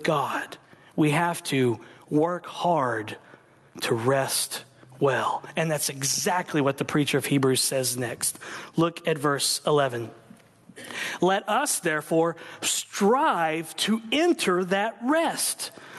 God. We have to work hard to rest well. And that's exactly what the preacher of Hebrews says next. Look at verse 11. Let us, therefore, strive to enter that rest,